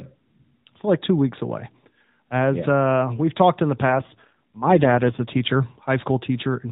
It's like two weeks away. As yeah. uh, we've talked in the past, my dad is a teacher, high school teacher in